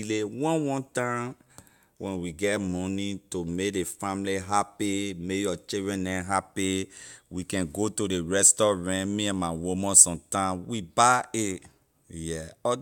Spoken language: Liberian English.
ley one one time when we get money to make ley family happy may your children neh happy we can go to ley restaurant me and my woman sometime we buy a yeah although